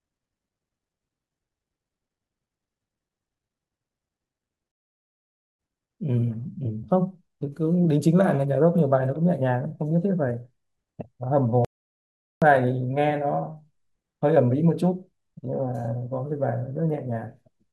Ừ. không cứ đính chính lại là nhạc rock nhiều bài nó cũng nhẹ nhàng không nhất thiết phải nó hầm hố bài nghe nó hơi ầm ĩ một chút nhưng mà có cái bài nó rất nhẹ nhàng